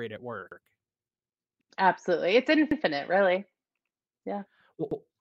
at work. Absolutely. It's infinite, really. Yeah. Well,